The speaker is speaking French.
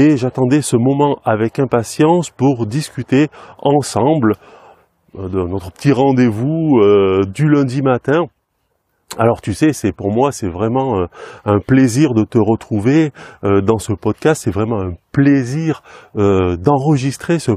et j'attendais ce moment avec impatience pour discuter ensemble euh, de notre petit rendez-vous euh, du lundi matin. Alors tu sais, c'est pour moi, c'est vraiment euh, un, plaisir de te retrouver dans ce podcast. C'est vraiment un plaisir euh, d'enregistrer ce